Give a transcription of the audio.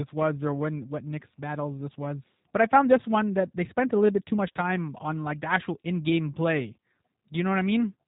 this was or when what Knicks battles this was. But I found this one that they spent a little bit too much time on like the actual in-game play. Do you know what I mean?